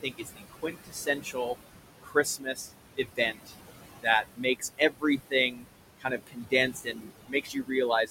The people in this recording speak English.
think is the quintessential Christmas event that makes everything kind of condensed and makes you realize